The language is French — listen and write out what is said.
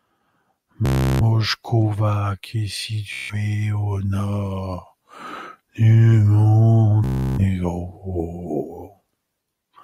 Mojkovac est située au nord du Monténégro.